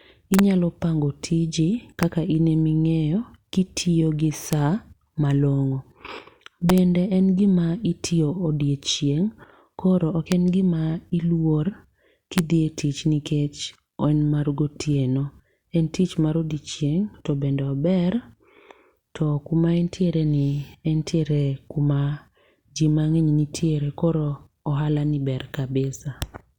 inyalo pango tiji kaka ine ming'eyo, kitiyo gi saa malong'o. Bende en gima itiyo odiechieng' koro ok en gima iluor kidhi e tich nikech en mar gotieno. En tich mar odiechieng' to bende ober to kuma entiere ni entiere kuma ji mang'eny nitiere koro ohala ni ber kabisa.